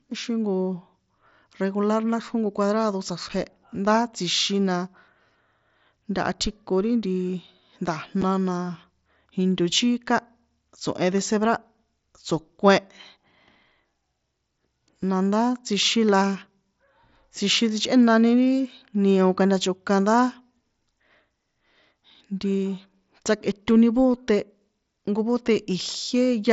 ixin nko regular jnko cuadrádo tsꞌaxrje, nda tsjixin na ntha tjiko rí nti nda̱jna na jinto chíka tso̱he deshebrar tso̱kuen, nandá tsjixin la, tsjixin sich¿enani ri nio kantachꞌonkan nda, ntiii, tsjakꞌetoni bóté, jnko bóte ijié